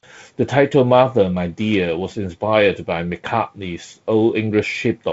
The title "Martha My Dear" was inspired by McCartney's Old English Sheepdog,